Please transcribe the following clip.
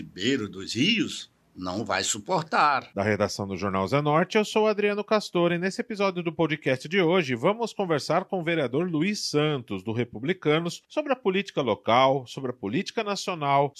ribeiros, dos rios, não vai suportar. Da redação do Jornal Norte, eu sou Adriano Castor e nesse episódio do podcast de hoje vamos conversar com o vereador Luiz Santos, do Republicanos, sobre a política local, sobre a política nacional,